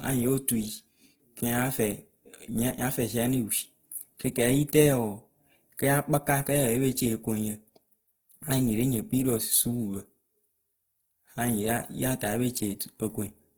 anyɩŋ yo tui kɨ nya fɛɛ, nya fɛɛ ziɛɛnɩ wi. Rɨ kɛɛyitǝǝ wɔɔ, kɨ yáa kpaka kǝ́ yǝh pǝ ye pe ce okoŋyǝ, anyɩŋ nyi ri ŋ nyi kpii rɨ osusupupǝ. Anyɩŋ ya yah ta ye pe ce etu, okoŋ,